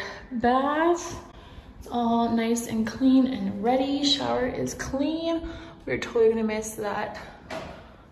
bath. It's all nice and clean and ready. Shower is clean. We're totally gonna miss that